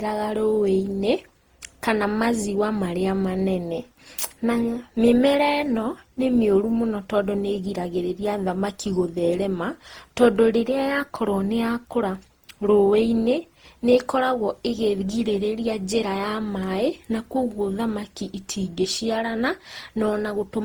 ĩmeraga rũĩ-inĩ, kana maziwa marĩa manene. Na mĩmera ĩno nĩ mĩuru mũno tondũ nĩ ĩgiragĩrĩria thamaki gũtherema, tondũ rĩrĩa yakorwo nĩ yakũra rũĩ-inĩ, nĩ ĩkoragwo ĩkĩrigĩrĩria njĩra ya maĩ na kogwo thamaki itingĩciarana, na ona gũtũma